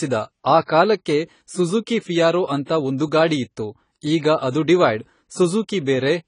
ಆ ಕಾಲಕ್ಕೆ Suzuki Fiero ಅಂತ ಒಂದು ಗಾಡಿ ಇತ್ತು ಈಗ ಅದು ಡಿವೈಡ್ ಸುಝುಕಿ ಬೇರೆ